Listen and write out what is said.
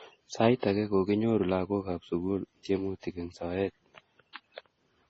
Sait ake kokinyoru lakok ab sukul tiemutik eng soet